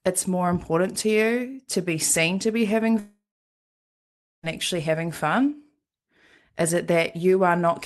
it's more important to you to be seen to be having actually having fun? Is it that you are not